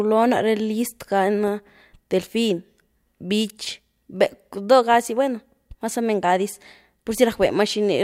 rulonaré list'ga'na niná delfin, bích, becw, dogazi, bueno, mas o mengadiz purzi rac' bemaa xini